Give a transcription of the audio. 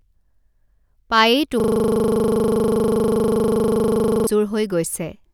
পায়েই মঞ্জুৰ হৈ গৈছে